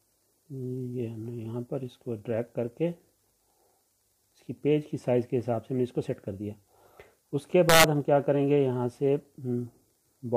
ये हमने यहाँ पर इसको ड्रैग करके इसकी पेज की साइज़ के हिसाब से हमने इसको सेट कर दिया उसके बाद हम क्या करेंगे यहाँ से बॉर्डर